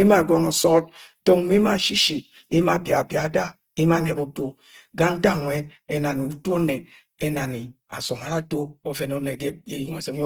emo sọọd. Dọng nwẹ emo ashishi. Emo abia, abia ada. Ga ntak nwe ẹnani utu ọnnẹ ẹna asọm ara ato ọvẹn onne ga eyeng ọzẹng yẹ